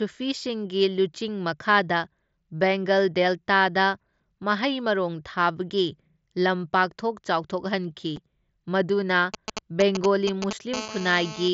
ꯁꯨꯐꯤꯁꯤꯡꯒꯤ ꯂꯨꯆꯤꯡ ꯃꯈꯥꯗ ꯕꯦꯡꯒꯜ ꯗꯦꯜꯇꯥꯗ ꯃꯍꯩ ꯃꯔꯣꯡ ꯊꯥꯕꯒꯤ ꯂꯝ ꯄꯥꯛꯊꯣꯛ ꯆꯥꯎꯊꯣꯛꯍꯟꯈꯤ, ꯃꯗꯨꯅ ꯕꯦꯡꯒꯣꯂꯤ ꯃꯨꯁꯂꯤꯝ ꯈꯨꯟꯅꯥꯏꯒꯤ